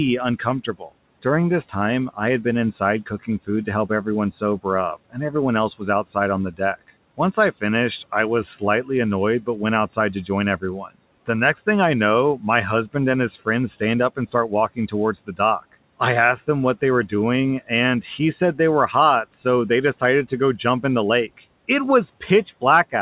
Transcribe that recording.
uncomfortable. During this time, I had been inside cooking food to help everyone sober up, and everyone else was outside on the deck. Once I finished, I was slightly annoyed but went outside to join everyone. The next thing I know, my husband and his friends stand up and start walking towards the dock. I asked them what they were doing, and he said they were hot, so they decided to go jump in the lake. It was pitch black out,